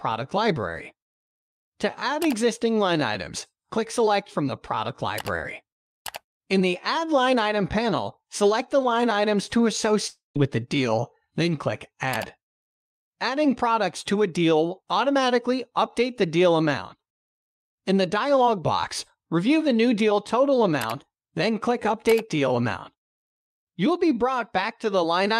product library. To add existing line items, click Select from the product library. In the Add Line Item panel, select the line items to associate with the deal, then click Add. Adding products to a deal will automatically update the deal amount. In the dialog box, review the new deal total amount, then click Update Deal Amount. You'll be brought back to the Line